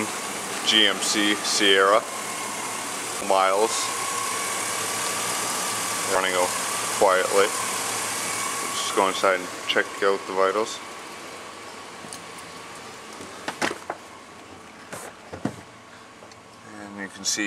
GMC Sierra. miles. They're running quietly. Let's just go inside and check out the vitals. And you can see